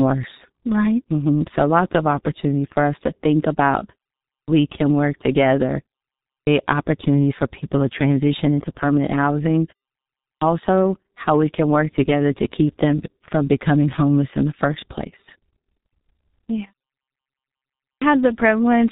worse. Right. Mm-hmm. So lots of opportunity for us to think about we can work together create opportunities for people to transition into permanent housing also how we can work together to keep them from becoming homeless in the first place. Yeah. had the privilege